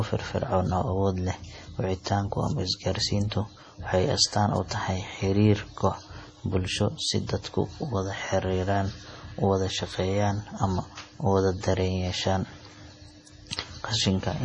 firfircoon oo awood leh. Wicitaanku ama isgaarsiintu waxay astaan u tahay xiriirka bulsho – si dadku u wada xiriiraan, u wada shaqeeyaan, ama u wada dareen yeeshaan. Qashinka,